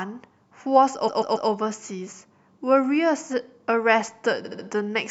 one who was overseas were the next